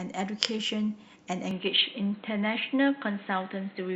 and education and engaged international consultants to